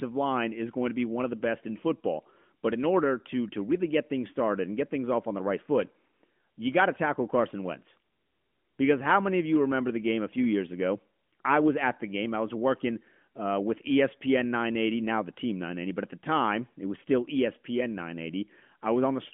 line is going to be one of the best in football. But in order to to really get things started and get things off on the right foot, you got to tackle Carson Wentz. Because how many of you remember the game a few years ago? I was at the game. I was working uh, with ESPN 980, now the team 980, but at the time it was still ESPN 980. I was on the